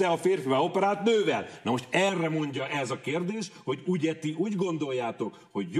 a férfivel operált nővel. Na most erre mondja ez a a kérdés, hogy ugye ti úgy gondoljátok, hogy